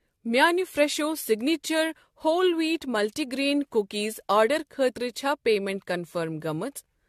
میانہِ Fresho signature whole wheat multi grain cookies آرڈرٕ خٲطرٕ چھا پیمٮ۪نٹ کنفٔرم گٔمٕژ؟